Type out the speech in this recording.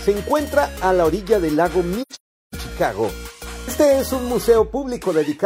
se encuentra a la orilla del lago Michigan en Chicago. Este es un museo público dedicado